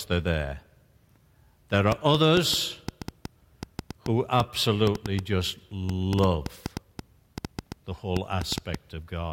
they're there. There are others who absolutely just love the whole aspect of